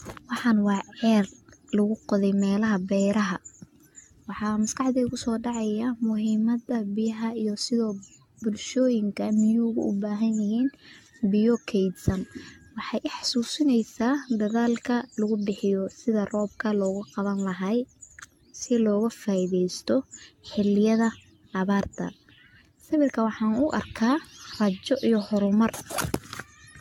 Waxan waa cel lagu qothe melaha beeraha waxaa maskaxdeyda kusodacaya muhiimaada biyaha iyo sithe bulshoyinka ee ogu bahan yihin biyo kedsan waxee I xasusineysaa dadhalka lagu bixiyo sitha robka kawan lahay loga faidhesto xiliyaada abarta, sawirka waxan u arka rajo iyo hormar.